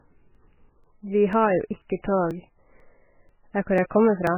Vi har jo ikke tog der hvor jeg kommer fra.